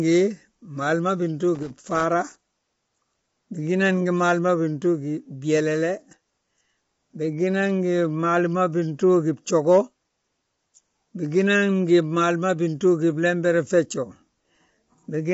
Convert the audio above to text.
ngi, mmaalu ma bintuugi bfaara, bigínan ngi mmaalu bintuugi byeleele, bigínan ngi mmaalu ma bintuugi bjogo, bigínan ngi mmaali ma bintuugi blemberefejo, bigínan